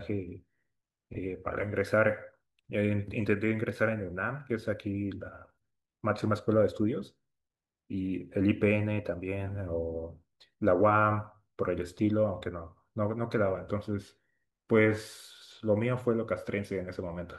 puntaje eh, para ingresar. Eh, in- intenté ingresar en UNAM, que es aquí la máxima escuela de estudios. y el IPN también, o la UAM, por el estilo, aunque no, no, no quedaba. Entonces, pues lo mío fue lo castrense en ese momento.